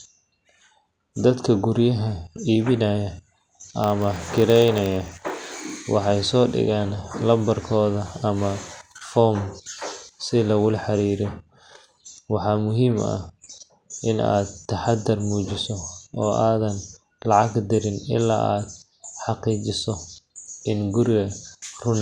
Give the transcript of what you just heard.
, dadaka guuriyaha ibinayo amah kerenaya waxasidegan numbarkotha foorm si lagu xariroh Ina taxadar mujisoh oo adan lacag dirin ila guurika xaqiijisoh.